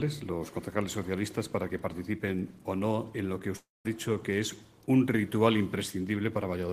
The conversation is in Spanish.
los concejales socialistas, para que participen o no en lo que dicho que es un ritual imprescindible para Valladolid,